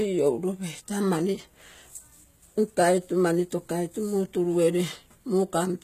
loulopei taa mani ngaitu, mani togaitu muu turugere muu gami